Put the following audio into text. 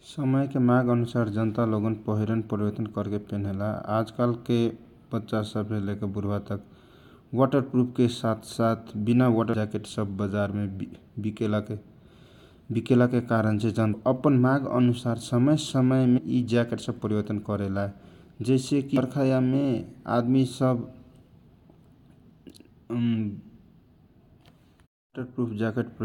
समय के माग अनुसार जनता लोगन पहिरन परिवर्तन करके पेनेला आजकाल के बाचा सबछे लेकर बुरवा तक वाटर प्रुफ के साथ साथ विना वाटर ज्याकेट सब बाजार मे विकला के कारण छे जानाता सब अपन माग अनुसार समय समय यि जयाकेट सब प्रयोग करेला जैसे बर्खा याम मे आदमी सब वाटरप्रुफ